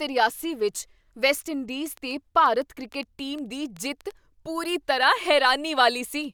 ਤਰਿਆਸੀ ਵਿਚ ਵੈਸਟਇੰਡੀਜ਼ 'ਤੇ ਭਾਰਤੀ ਕ੍ਰਿਕਟ ਟੀਮ ਦੀ ਜਿੱਤ ਪੂਰੀ ਤਰ੍ਹਾਂ ਹੈਰਾਨੀ ਵਾਲੀ ਸੀ!